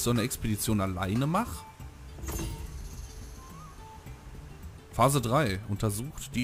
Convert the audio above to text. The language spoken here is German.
so eine Expedition alleine mache? Phase 3. Untersucht